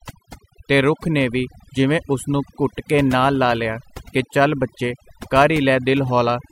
ਤੇ ਰੁੱਖ ਨੇ ਵੀ ਜਿਵੇ ਉਸਨੂੰ ਘੁੱਟ ਕੇ ਨਾਲ ਲਾ ਲਿਆ ,ਕਿ ਚੱਲ ਬੱਚੇ, ਕਰ ਈ ਲੈ ਦਿਲ ਹੌਲ਼ਾ